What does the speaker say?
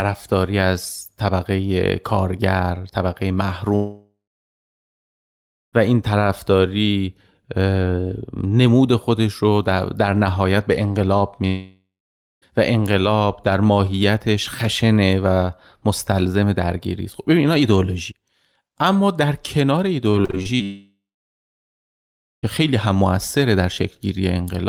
طرفداری از طبقه کارگر طبقه محروم و این طرفداری نمود خودش رو در نهایت به انقلاب و انقلاب در ماهیتش خشنه و مستلزم درگیری است خب ببین اینا ایدئولوژی اما در کنار ایدئولوژی که خیلی هم موثره در شکل گیری انقلاب